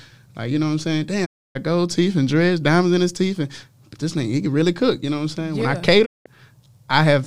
Like you know what I'm saying? Damn, got gold teeth and dreads, diamonds in his teeth, and this thing. he can really cook. You know what I'm saying? Yeah. When I cater, I have